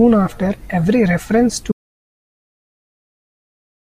after every reference to